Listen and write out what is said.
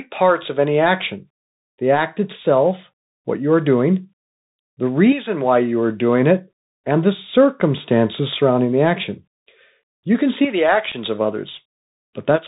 parts of any action the act itself, what you are doing, the reason why you are doing it, and the circumstances surrounding the action. You can see the actions of others, but that's